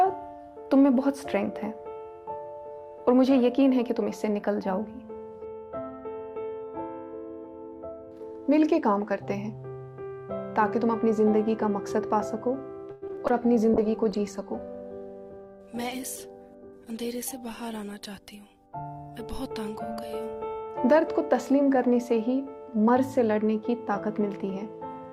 तुम में बहुत स्ट्रेंथ है और मुझे यकीन है कि तुम इससे निकल जाओगी मिलके काम करते हैं ताकि तुम अपनी ज़िंदगी का मकसद पा सको और अपनी ज़िंदगी को जी सको मैं इस अंधेरे से बाहर आना चाहती हूँ मैं बहुत तंग हो गई हूँ दर्द को तस्लीम करने से ही मर्ज से लड़ने की ताकत मिलती है